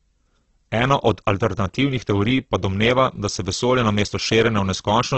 Ena od alternativnih teorij pa domneva, da se vesolje namesto širjenja v neskončnost